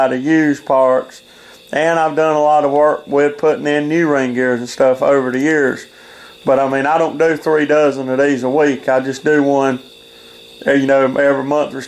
out of used parts, and I've done a lot of work with putting in new ring gears and stuff over the years. But I mean, I don't do three dozen of these a week. I just do one, eh, you know, every month or